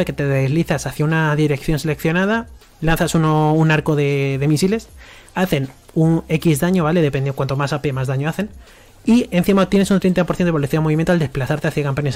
que te deslizas hacia una dirección seleccionada, lanzas un arco de, misiles, hacen un X daño, ¿vale? Depende cuanto más AP más daño hacen. Y encima tienes un 30% de velocidad de movimiento al desplazarte hacia campañas